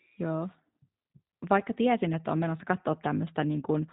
joo. Vaikka tiesin, että on menossa katsoa tämmöistä niin kuin